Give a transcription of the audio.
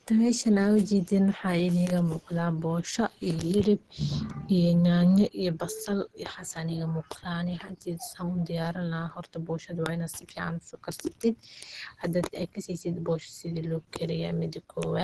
soor, waxaad maqlaysaa qosol iyo wada hadal qurux badan oo ay wadaagaan qoosaska qoyska, waxaana jirta dareen qumman oo nolosha ku xidhan oo ay keento farxadda iyo wanaaga cuntada la isu diyaariyo si wadajir ah, sidaas darteed soorta maanta waa mid macaan oo qurux badan oo lagu raali yahay in la cuno maalintii oo dhan, waayo waa cunto ay Soomaalidu jeclaan yihiin oo ay ku kalsoon yihiin inay dadka u keento barwaaqo iyo cafis, waxayna leedahay dhadhan adag oo aan la ilaabin oo